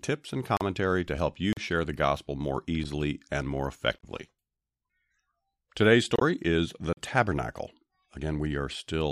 tips and commentary to help you share the gospel more easily and more effectively. Today's story is the tabernacle. Again, we are still